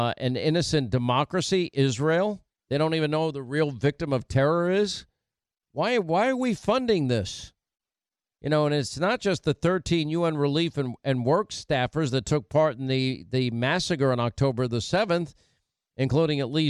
uh, an innocent democracy, Israel. They don't even know who the real victim of terror is. Why? Why are we funding this? You know, and it's not just the 13 UN relief and, and work staffers that took part in the, the massacre on October the 7th, including at least